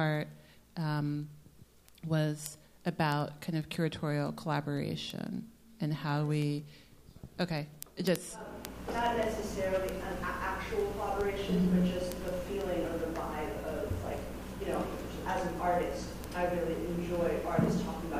part um, was about kind of curatorial collaboration and how we, okay, just. Not necessarily an actual collaboration, mm -hmm. but just the feeling or the vibe of like, you know, as an artist, I really enjoy artists talking about